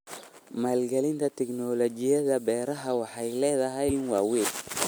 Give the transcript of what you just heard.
Maalgelinta tignoolajiyada beeraha waxay leedahay waaweyn.